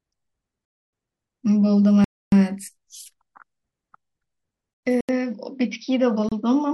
Buldum evet. Ee, o bitkiyi de buldum ama bilindik